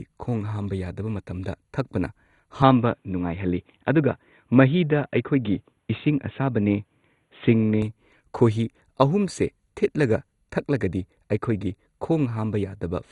ꯈꯣꯡ ꯍꯥꯝꯕ ꯌꯥꯗꯕ ꯃꯇꯝꯗ ꯊꯛꯄꯅ ꯍꯥꯝꯕ ꯅꯨꯉꯥꯏꯍꯜꯂꯤ ꯑꯗꯨꯒ ꯃꯍꯤꯗ ꯑꯩꯈꯣꯏꯒꯤ ꯏꯁꯤꯡ ꯑꯁꯥꯕꯅꯦ ꯁꯤꯡꯅꯦ ꯈꯣꯢꯍꯤ ꯑꯍꯨꯝ ꯁꯦ ꯊꯤꯠꯂꯒ ꯊꯛꯂꯒꯗꯤ ꯑꯩꯈꯣꯏꯒꯤ ꯈꯣꯡꯍꯥꯝꯕ ꯌꯥꯗꯕ